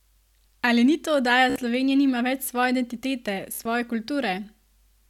Ali ni to oddaja Slovenija nima več svoje identitete, svoje kulture?